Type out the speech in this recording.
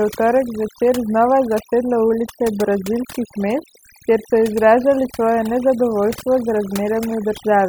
v torek zvečer znova zasedlo ulice brazilskih mest, kjer so izražali svoje nezadovoljstvo z razmerami v državi.